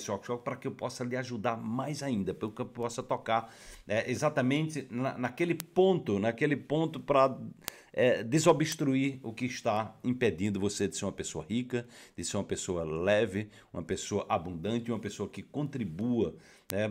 workshop para que eu possa lhe ajudar mais ainda, para que eu possa tocar é, exatamente na, naquele ponto, naquele ponto para é, desobstruir o que está impedindo você de ser uma pessoa rica, de ser uma pessoa leve, uma pessoa abundante, uma pessoa que contribua né,